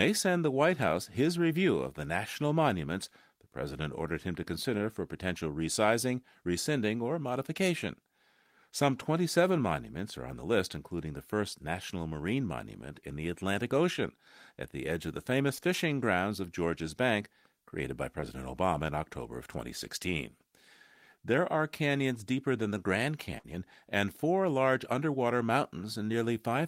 may send the White House his review of the national monuments the president ordered him to consider for potential resizing, rescinding, or modification. Some 27 monuments are on the list, including the first national marine monument in the Atlantic Ocean at the edge of the famous fishing grounds of Georges Bank, created by President Obama in October of 2016. There are canyons deeper than the Grand Canyon and four large underwater mountains and nearly